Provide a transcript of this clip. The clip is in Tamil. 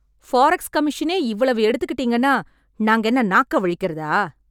ஃபாரெக்ஸ் கமிஷனே இவ்வளவு எடுத்துட்டீங்கன்னா நாங்க என்ன நாக்க வழிக்கறதா?